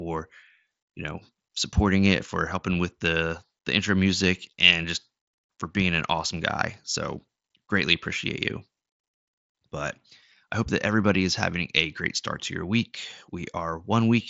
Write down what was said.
for you know supporting it, for helping with the the intro music, and just for being an awesome guy. So greatly appreciate you. But I hope that everybody is having a great start to your week. We are one week